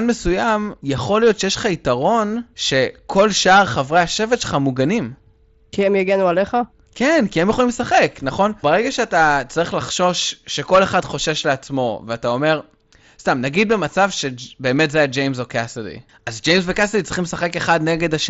מסוים, יכול להיות שיש לך יתרון שכל שאר חברי השבט שלך מוגנים. כי הם יגנו עליך? כן, כי הם יכולים לשחק, נכון? ברגע שאתה צריך לחשוש שכל אחד חושש לעצמו, ואתה אומר, סתם, נגיד במצב שבאמת זה היה ג'יימס או קאסדי, אז ג'יימס וקאסדי צריכים לשחק אחד נגד